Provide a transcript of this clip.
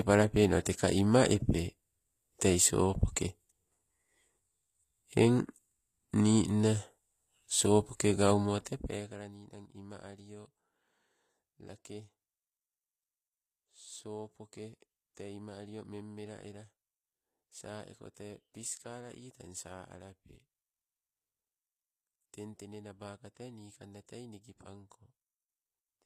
tetepalapeno teka imma epe teisopoke eng ni nna sopoke gaumo te peka ninan ima alio lake sopoke te ima alio menmela ela, sa eko te piskalai tang sa alape. Tentenenabaka te nikanna tei nigipanko.